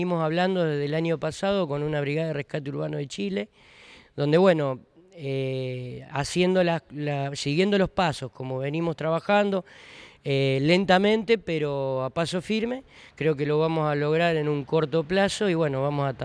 venimos hablando desde el año pasado con una brigada de rescate urbano de Chile, donde bueno, eh, haciendo siguiendo los pasos como venimos trabajando, eh, lentamente pero a paso firme. Creo que lo vamos a lograr en un corto plazo y bueno, vamos a